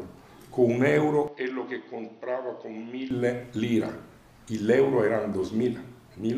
con un euro, es lo que compraba con mil lira. Y el euro eran 2000,